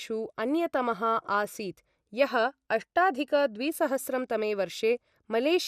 अन्यतमः आसीत् यः अष्टाधिक द्विसहस्रं तमे वर्षे